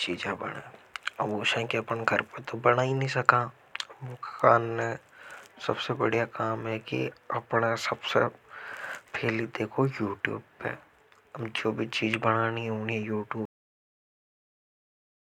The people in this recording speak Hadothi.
चीजें बने अब वोशिकी अपने घर पर तो बना ही नहीं सका। वह कान सबसे बढ़िया काम है कि अपना सबसे पहली देखो यूट्यूब पर अब। जो भी चीज बनानी होनी है यूट्यूब